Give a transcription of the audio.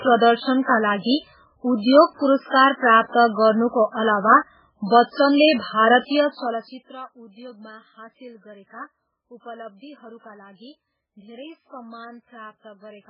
प्रदर्शनका लागि उद्योग पुरस्कार प्राप्त गर्नुको अलावा बच्चनले भारतीय चलचित्र उद्योगमा हासिल गरेका उपलब्धिहरूका लागि धेरै सम्मान प्राप्त गरेका